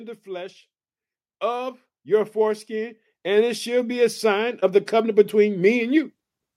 the flesh of your foreskin, and it shall be a sign of the covenant between me and you.